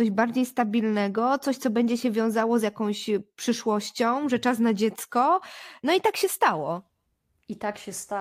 coś bardziej stabilnego, coś, co będzie się wiązało z jakąś przyszłością, że czas na dziecko. No i tak się stało. I tak się